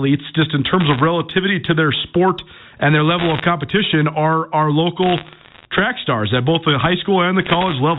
just in terms of relativity to their sport and their level of competition, are our local track stars at both the high school and the college levels.